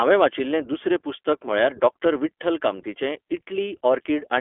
हांवें वाचिल्लें दुसरें पुस्तक म्हळ्यार डॉक्टर विठ्ठल कामतीचें इटली, ऑरकिड आणि